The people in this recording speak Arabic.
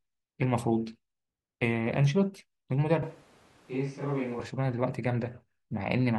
إيه المفروض آه، أنشيلوتي المدرب ايه السبب ان برشلونة دلوقتي جامدة مع ان